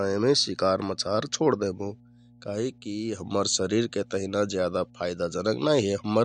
समयमे सिकार मछार छोड दहमुँ । काहिककि यि हम्मर शरिरके तहना जेदा फाइदाजनक नाइ हे । हम्मर